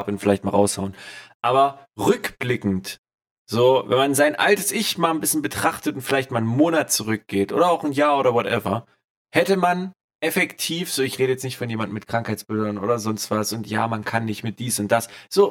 Pappen vielleicht mal raushauen. Aber rückblickend, so, wenn man sein altes Ich mal ein bisschen betrachtet und vielleicht mal einen Monat zurückgeht oder auch ein Jahr oder whatever, hätte man effektiv, so ich rede jetzt nicht von jemandem mit Krankheitsbildern oder sonst was und ja, man kann nicht mit dies und das. So,